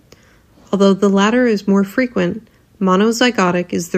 Although the latter is more frequent, monozygotic is the